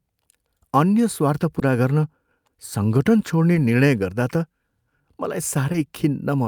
अन्य स्वार्थ पुरा गर्न सङ्गठन छोड्ने निर्णय गर्दा त मलाई साह्रै खिन्न